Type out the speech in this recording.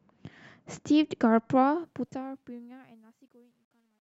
Steamed Garoupa Putu Piring and Nasi Goreng Ikan